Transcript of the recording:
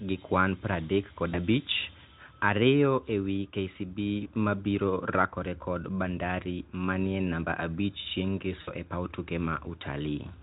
gi kwan pradek kod abich, ariyo ewi KCB mabiro rakore kod Bandari manie namba abich chieng ngeso epaw tuke ma Utalii